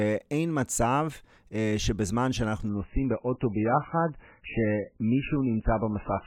שאין מצב... אה, שבזמן שאנחנו נוסעים באוטו ביחד, שמישהו נמצא במסך